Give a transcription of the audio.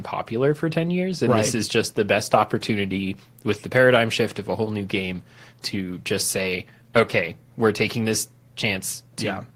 popular for ten years, and right. this is just the best opportunity with the paradigm shift of a whole new game to just say, okay, we're taking this chance to yeah